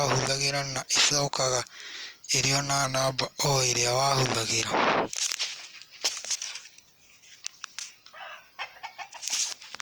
wahũthagĩra na ĩcokaga ĩrĩ o na namba o ĩrĩa wahũthagĩra.